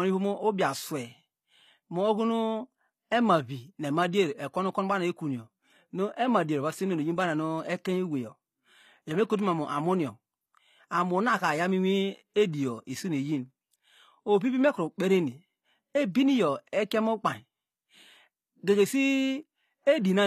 omonmivom ubiaswey muohonu emavi nu emadier ekon ikon bamu ekunyo nu emadiar ovaseminen bamanu ekeuny eweyo iyo mekolutuman amungo amunaka igamu inni ediyo iyin ovivimu mekuru kperieni ebiniyo ekien ukpany gegesi edinam